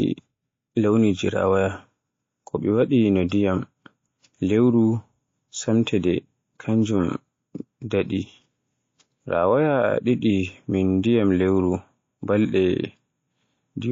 launiji rawaaya, ko ɓe waɗi no ndiyam, lewru, semteende, kañum, daɗi. Rawaaya ɗaɗi min ndiyam lewru balɗe,